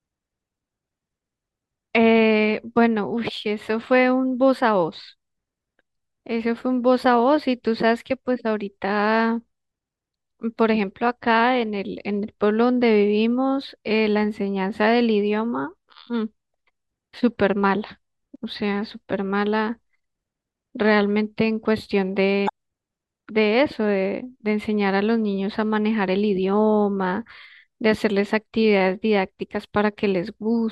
Eh, bueno, uy, eso fue un voz a voz. Eso fue un voz a voz y tú sabes que pues ahorita Por ejemplo, acá en el, en el pueblo donde vivimos, eh, la enseñanza del idioma, mm, súper mala. O sea, súper mala realmente en cuestión de, de eso, de, de enseñar a los niños a manejar el idioma, de hacerles actividades didácticas para que les